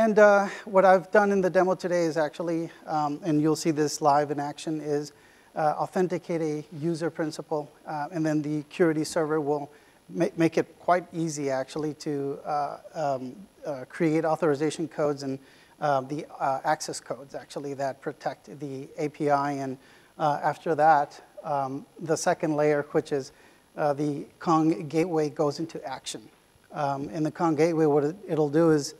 And uh, what I've done in the demo today is actually, um, and you'll see this live in action, is uh, authenticate a user principal, uh, and then the Curity server will ma make it quite easy actually to uh, um, uh, create authorization codes and the access codes actually that protect the API and uh, after that, um, the second layer, which is uh, the Kong gateway, goes into action. Um, in the Kong gateway, what it'll do is